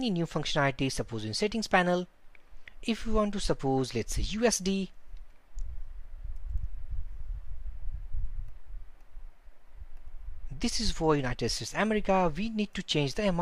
any new functionality suppose in settings panel if you want to suppose let's say USD this is for United States America we need to change the